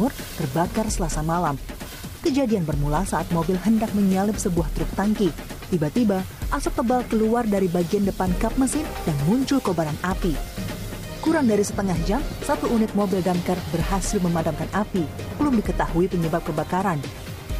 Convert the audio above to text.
terbakar selasa malam. Kejadian bermula saat mobil hendak menyalip sebuah truk tangki. Tiba-tiba, asap tebal keluar dari bagian depan kap mesin dan muncul kobaran api. Kurang dari setengah jam, satu unit mobil damkar berhasil memadamkan api. Belum diketahui penyebab kebakaran.